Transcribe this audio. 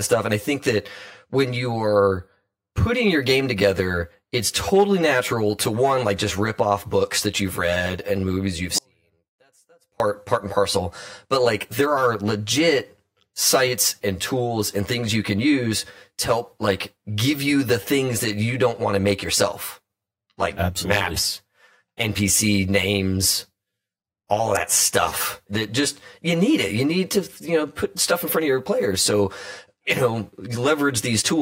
of stuff. And I think that when you are putting your game together, it's totally natural to one like just rip off books that you've read and movies you've oh, part part and parcel. But like there are legit sites and tools and things you can use to help like give you the things that you don't want to make yourself. Like Absolutely. maps, NPC names, all that stuff that just you need it. You need to you know put stuff in front of your players. So you know leverage these tools